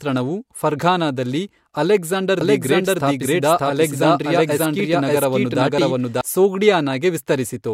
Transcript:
ನಿಯಂತ್ರಣವು, ಫರ್ಘಾನಾದಲ್ಲಿ Alexander the Great ಸ್ಥಾಪಿಸಿದ ಅಲೆಕ್ಸಾಂಡ್ರಿಯಾ ಎಸ್ಕೀಟ್ ನಗರವನ್ನು ದಾಟಿ ಸೊಗ್ಡಿಯಾನಾಗೆ ವಿಸ್ತರಿಸಿತು,